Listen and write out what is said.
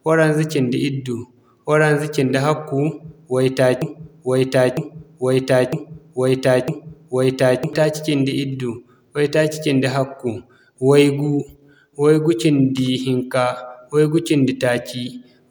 waranza cindi-iddu, waranza cindi-hakku, way-taaci. way-taaci cindi iddu, way-taaci cindi ahakku way-gu. Way-gu cindi-hinka, way-gu cindi-taaci,